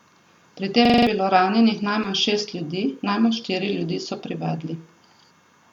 Pri tem bilo ranjenih najmanj šest ljudi, najmanj štiri ljudi so privedli.